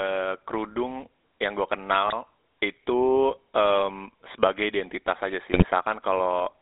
uh, kerudung yang gue kenal itu um, sebagai identitas aja sih. Misalkan kalau